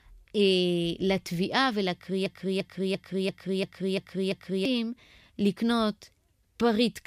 אה, לתביעה ולקריאה רוצים לקנות פריט